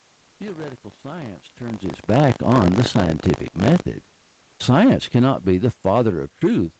Theoretical science turns its back on the scientific method. Science cannot be the father of truth